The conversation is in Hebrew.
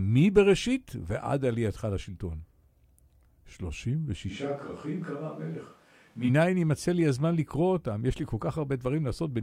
מבראשית ועד עלייתך לשלטון. 36 כרכים, קרא המלך. מניין יימצא לי הזמן לקרוא אותם? יש לי כל כך הרבה דברים לעשות